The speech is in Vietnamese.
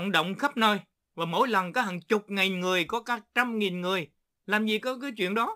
động khắp nơi. Và mỗi lần có hàng chục ngàn người, có cả trăm nghìn người. Làm gì có cái chuyện đó?